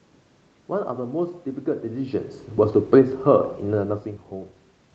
one of the most difficult decisions was to place her in a nursing home